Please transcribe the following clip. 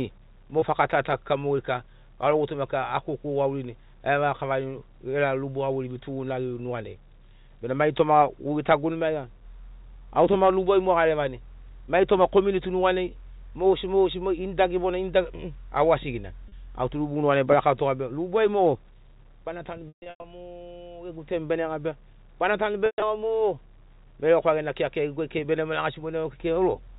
mo faka ta ta kika mogeri kia garo gutuma kia a koukou iagirini avevaga kavani ger rubu gauveiri vetugunagi nuganai bena mai toma gugitaguni maiga au toma rubuai mo agarevani mai toma komiuniti nuganai mogesi mogesi ini dagi ini dagi au asigina au tu rubu nuganai barakatoga be rubuai mogo bana tanu bene iago mo veregauka gena keakea gegu ai kekei bene ragasi monai vau kekei vauro